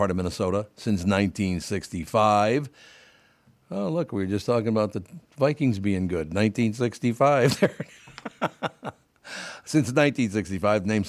part of Minnesota since 1965. Oh, look, we were just talking about the Vikings being good. 1965. Since 1965, name